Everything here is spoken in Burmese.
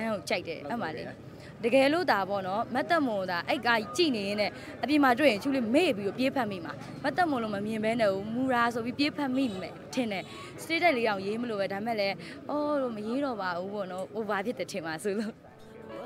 းကိုကြိုက်တယ်အဲ့မှာလေတကယ်လို့ဒါပေါ့နော်မတ်သက်မုံဒါအိတ်ကကြည်နေရင်နဲ့အပြင်မှာတွေ့ရင်ချူလေးမေ့ပြီးတော့ပြေးဖက်မိမှာမတ်သက်မုံလို့မမြင်ဘဲနဲ့မူရာဆိုပြီးပြေးဖက်မိမယ်ထင်တယ် status လေးအောင်ရေးမလို့ပဲဒါမဲ့လည်းအော်လို့မရေးတော့ပါဘူးပေါ့နော် over ဖြစ်တယ်ထင်ပါဆိုလို့